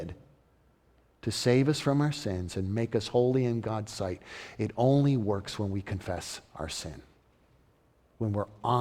to save us from our sins and make us holy in God's sight, it only works when we confess our sin, when we're